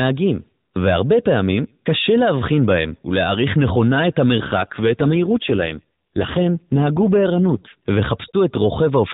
הנהגים, והרבה פעמים קשה להבחין בהם ולהעריך נכונה את המרחק ואת המהירות שלהם. לכן, נהגו בערנות, וחפשו את רוכב